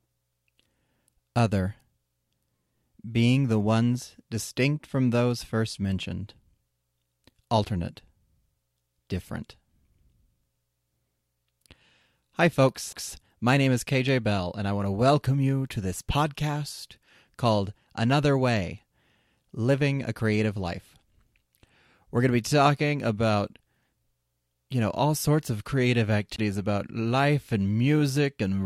Other being the ones distinct from those first mentioned. Alternate. Different. Hi, folks. My name is KJ Bell, and I want to welcome you to this podcast called Another Way Living a Creative Life. We're going to be talking about you know all sorts of creative activities about life and music and